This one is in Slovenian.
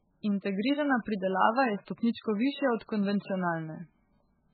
Integrirana pridelava je stopničko višje od konvencionalne.